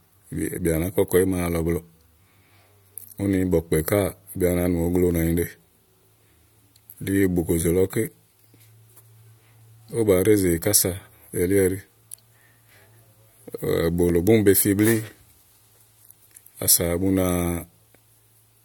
bìà bàáa kɔkɔ émáa lɔ iblɔɔ̀. úni bɔ̀kpɛ̀ káà bìà u na nù ogloò nànyiɖe li bògòzè lɔké ówó bàáá ɖezè kása elí ɛɖí. bòlò búni be fi blíí ása bú náa